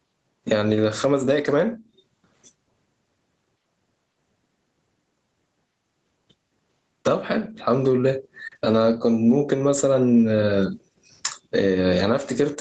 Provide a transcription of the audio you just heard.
يعني خمس دقايق كمان طب حلو الحمد لله أنا كنت ممكن مثلا آه، آه، يعني أنا افتكرت